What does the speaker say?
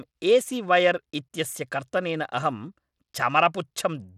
ए C wire इत्यस्य कर्तनेन अहं चमरपुच्छं